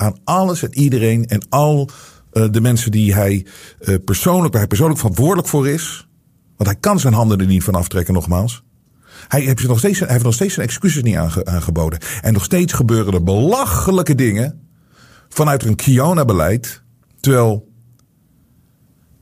aan alles en iedereen en al uh, de mensen die hij uh, persoonlijk, waar hij persoonlijk verantwoordelijk voor is. Want hij kan zijn handen er niet van aftrekken, nogmaals. Hij heeft nog steeds, hij heeft nog steeds zijn excuses niet aangeboden. En nog steeds gebeuren er belachelijke dingen vanuit een Kiona-beleid. Terwijl